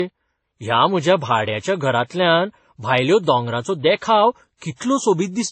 ह्या म्हज्या भाड्याच्या घरांतल्यान भायल्यो दोंगरांचो देखाव कितलो सोबीत दिसता